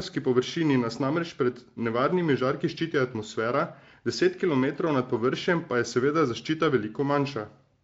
površini nas namreč pred nevarnimi žarki ščiti atmosfera, deset kilometrov nad površjem pa je seveda zaščita veliko manjša.